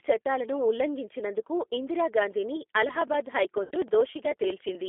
చట్టాలను ఉల్లంఘించినందుకు ఇందిరాగాంధీని అలహాబాద్ హైకోర్టు దోషిగా తేల్చింది.